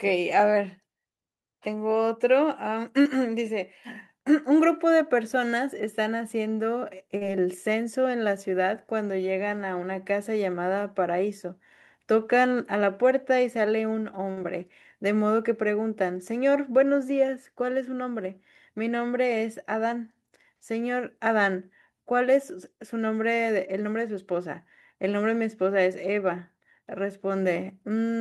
a ver, tengo otro. ah, dice. Un grupo de personas están haciendo el censo en la ciudad cuando llegan a una casa llamada Paraíso. Tocan a la puerta y sale un hombre, de modo que preguntan, Señor, buenos días, ¿cuál es su nombre? Mi nombre es Adán. Señor Adán, ¿cuál es su su nombre, de- el nombre de su esposa? El nombre de mi esposa es Eva. Responde, "Mm,